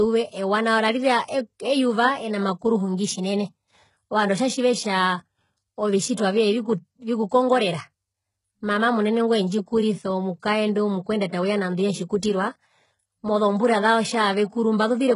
eyuvaewa nao rarira eyuva ena makuruhungi tjinene ovandu otja tjivetja ovitjitwa vyoye vikukongorera mama omunene ngwendjikurisa omukaendu omukuendata woyanandu yatjikutirua mozombura zao tjavekuru mbazuvire